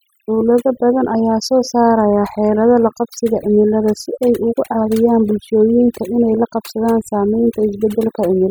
Dawlado badan ayaa soo saaraya xeelado la qabsiga cimilada si ay uga caawiyaan bulshooyinka inay la qabsadaan saamaynta isbeddelka cimilada.